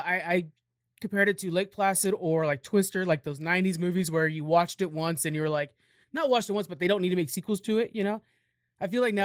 I, I compared it to Lake Placid or like Twister, like those '90s movies where you watched it once and you were like, not watched it once, but they don't need to make sequels to it. You know, I feel like